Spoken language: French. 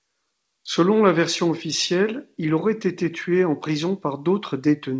Selon la version officielle, il aurait été tué en prison par d'autres détenus.